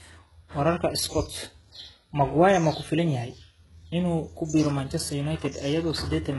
(Sport) Maguire ma ku filan yahay inuu ku biiro Manchester United iyadoo sidedan